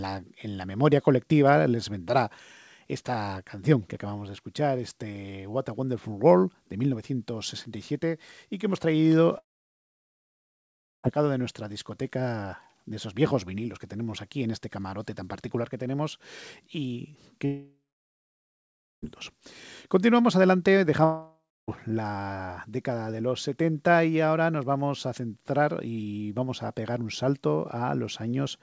la, en la memoria colectiva les vendrá esta canción que acabamos de escuchar, este What a Wonderful World de 1967 y que hemos traído sacado de nuestra discoteca de esos viejos vinilos que tenemos aquí en este camarote tan particular que tenemos y que minutos. Continuamos adelante, dejamos la década de los 70 y ahora nos vamos a centrar y vamos a pegar un salto a los años